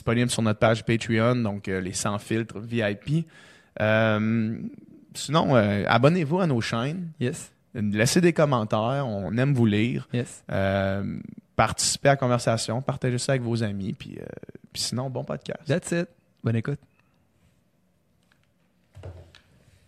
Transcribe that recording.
disponible sur notre page Patreon, donc euh, les sans filtre VIP. sinon, abonnez-vous à nos chaînes. Yes. Laissez des commentaires. On aime vous lire. Yes. participez à la conversation. Partagez ça avec vos amis. puis sinon, bon podcast. That's it. Bonne écoute.